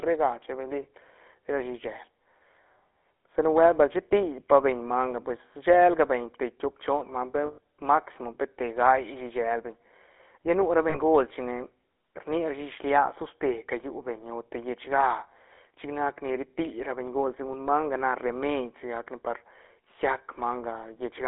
re ga chebeñ ti rashi rsel sa nubuelt ba chitil pa beñ manga pues shel gal beñ te tiop choon manga per maximo pet gaishi shel beñ lla nu ra bengol chine rni rashi chine shilia toste cayu beñ o te llechga chic nac ni ri til ra beñgol segun manga nac remei sigac ne par shiac manga llechga